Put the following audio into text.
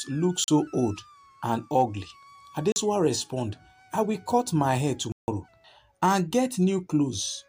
look so old. and ugly. Adesua respond, I will cut my hair tomorrow and get new clothes